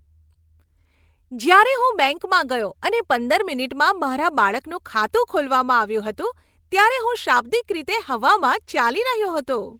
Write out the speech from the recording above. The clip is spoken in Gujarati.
જ્યારે હું બેંકમાં ગયો અને પંદર મિનિટમાં મારા બાળકનું ખાતું ખોલવામાં આવ્યું હતું ત્યારે હું શાબ્દિક રીતે હવામાં ચાલી રહ્યો હતો.